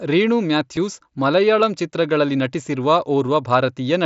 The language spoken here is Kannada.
ರೀಣು ಮ್ಯಾಥ್ಯೂಸ್ ಮಲಯಾಳಂ ಚಿತ್ರಗಳಲ್ಲಿ ನಟಿಸಿರುವ ಓರ್ವ ಭಾರತೀಯ